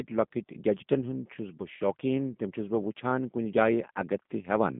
لکٕٹۍ گیٚجٹن ہُنٛد چھُس بہٕ شوقیٖن تم چھُس بہٕ وٕچھان کُنہِ جایہِ اگر تہِ ہیوان۔